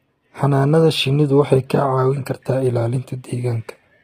Xannaanada shinnidu waxay kaa caawin kartaa ilaalinta deegaanka